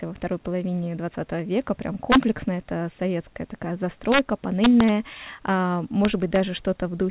во второй половине 20 века, прям комплексно. Это советская такая застройка, панельная. А, может быть, даже что-то в